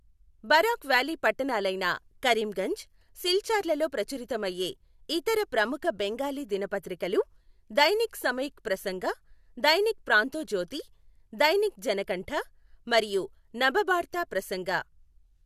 Barack valley పట్టణాలైన కరీంగంజ్, సిల్చార్లలో ప్రచురితమయ్యే ఇతర ప్రముఖ బెంగాలీ దినపత్రికలు దైనిక్ సమయిక్ ప్రసంగ, దైనిక్ ప్రాంతోజ్యోతి, దైనిక్ జనకంఠ, మరియు నబబార్త ప్రసంగ.